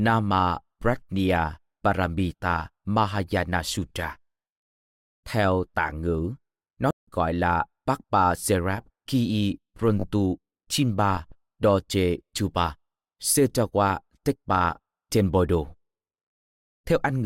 Nama pratnya Paramita Mahayana Sutra. Theo tạng ngữ, nó gọi là Pakpa Serap Ki Prontu Chinba Doche Chupa Setawa Tekpa Tembodo. Theo Anh